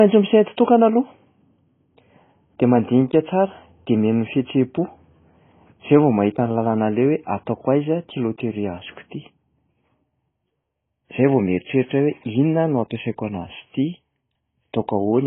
maintsy misento tokana aloha. De mandinika tsara de mihaino ny fihetseham-po, zay vao mahita ny làlana aleha hoe ataoko aiza ity loteria azoko ity? Zay vao mieritreritra hoe inona no ampiasaiko anazy ity? Ataoko ahoana